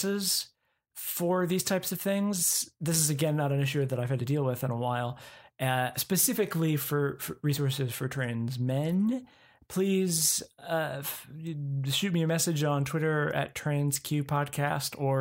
resources for these types of things. This is again not an issue that I've had to deal with in a while. Uh, specifically for, for, resources for trans men, please uh, f- shoot me a message on Twitter at TransQ Podcast or